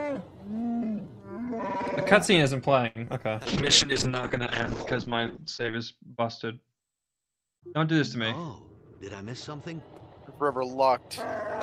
cutscene isn't playing. Okay. Mission is not gonna end because my save is busted. Don't do this to me. Oh, did I miss something? You're forever locked.